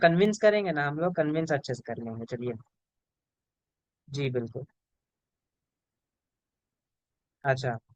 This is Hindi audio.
कन्विंस करेंगे ना हम लोग कन्विंस अच्छे से कर लेंगे चलिए जी बिल्कुल अच्छा